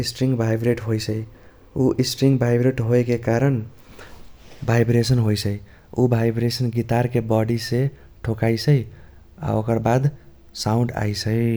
String vibrate होइसै। उ string vibrate होयेके कारण भाइब्रैशन होइसै। उ भाइब्रैशन गिटारके बोडीसे ठोकाइसै आ ओकर बाद साउन्ड आइसै।